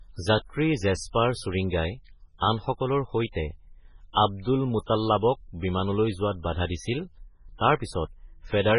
যাত্ৰী জেছপাৰ চুৰিঙ্গাই আনসকলৰ সৈতে আব্দুলমুতাল্লাবক বিমানলৈ যোৱাত বাধা দিছিল তাৰ পিছত ফেডাৰেল